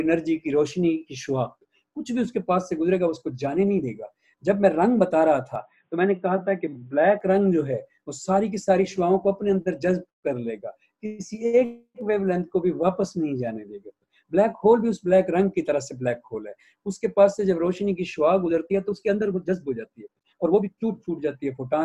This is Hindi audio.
एनर्जी की रोशनी की शुआ कुछ भी उसके पास से गुजरेगा उसको जाने नहीं देगा जब मैं रंग बता रहा था तो मैंने कहा था कि ब्लैक रंग जो है वो सारी की सारी शुआओं को अपने अंदर जज्ब कर लेगा किसी एक वेवलेंथ को भी वापस नहीं जाने देगा ब्लैक होल भी उस ब्लैक रंग की तरह से ब्लैक होल है उसके पास से जब रोशनी की शुआ गुजरती है तो उसके अंदर वो जज्ब हो जाती है और वो भी टूट फूट जाती है फोटान